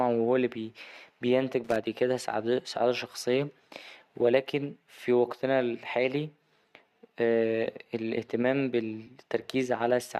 وهو اللي بينتج بعد كده سعد ـ سعاـ سعادة شخصية ولكن في وقتنا الحالي الإهتمام بالتركيز على السعادة